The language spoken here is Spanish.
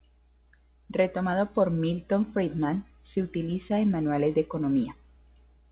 Retomado por Milton Friedman, se utiliza en manuales de economía.